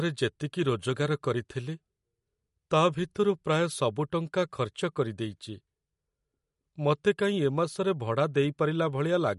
ଯେତିକି ରୋଜଗାର କରିଥିଲି ତା' ଭିତରୁ ପ୍ରାୟ ସବୁ ଟଙ୍କା ଖର୍ଚ୍ଚ କରିଦେଇଚି । ମତେ କାଇଁ ଏ ମାସରେ ଭଡ଼ା ଦେଇପାରିଲା ଭଳିଆ